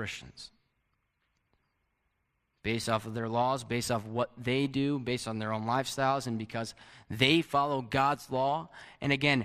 Christians. Based off of their laws, based off what they do, based on their own lifestyles, and because they follow God's law. And again,